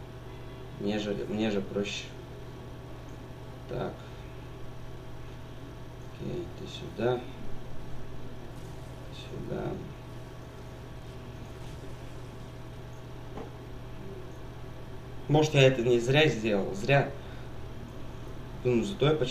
Мне же, мне же проще. Так. Окей, ты сюда. Сюда. Может, я это не зря сделал, зря. Думаю, ну, зато я